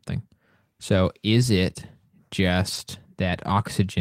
something. So is it just that oxygen